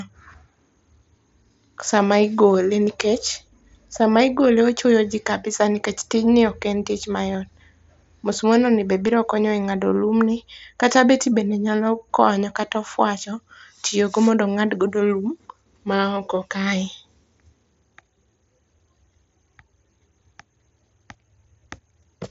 sama igole nikech sam igole ochwoyo ji kabisa nikech tij ni ok en tich mayot. Musmeno ni be biro konyo e ng'ado lumni. Kata beti bende nyalo konyo kata ofwacho tiyogo mondo ong'ad godo lum ma oko kae.